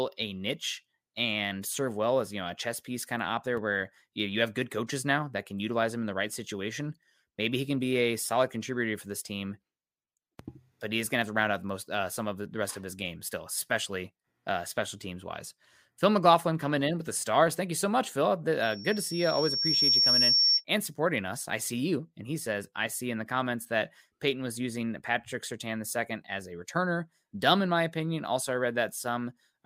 a niche and serve well as, you know, a chess piece kind of op there where you, you have good coaches now that can utilize him in the right situation, maybe he can be a solid contributor for this team. But he's going to have to round out most uh, some of the rest of his game still, especially uh, special teams wise. Phil McLaughlin coming in with the stars. Thank you so much, Phil. Uh, good to see you. Always appreciate you coming in and supporting us. I see you. And he says, I see in the comments that Payton was using Patrick Surtain II as a returner. Dumb, in my opinion. Also, I read that some